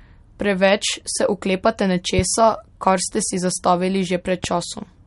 Preveč se oklepate nečesa, kar ste si zastavili že pred časom.